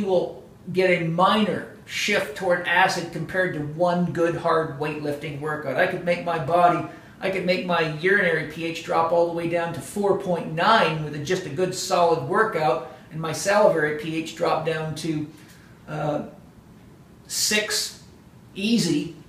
will get a minor shift toward acid compared to one good hard weightlifting workout. I could make my body, I could make my urinary pH drop all the way down to 4.9 with a, just a good solid workout, and my salivary pH drop down to uh, 6 easy,